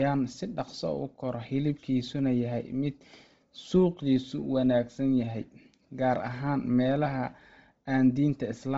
si dhaqso ah u kora, hilibkiisuna yahay mid suuqiisu wanaagsan yahay, gaar ahaan meelaha aan diinta